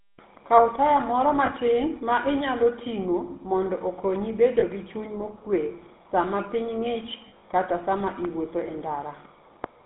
Kaw taya moro matin ma inyalo ting'o, mondo okonyi bedo gi chuny mokuwe sama piny ng'ich kata sama iwuotho e ndara.